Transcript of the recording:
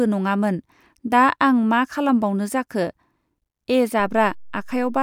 नङामोन दा आं मा खालामबावनो जाखो? ए जाब्रा आखायाव